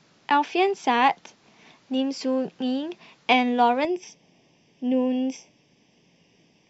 Alfian Sa'at Lim Soo Ngee and Laurence Nunns